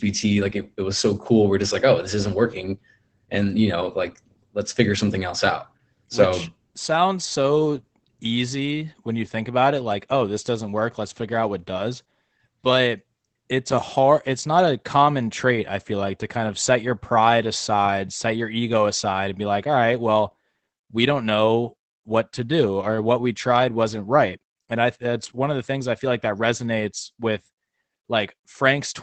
PHBT. Like, it, it was so cool. We're just like, oh, this isn't working. And, you know, like, let's figure something else out. So, Which sounds so easy when you think about it. Like, oh, this doesn't work. Let's figure out what does. But, it's a hard it's not a common trait i feel like to kind of set your pride aside set your ego aside and be like all right well we don't know what to do or what we tried wasn't right and i that's one of the things i feel like that resonates with like frank's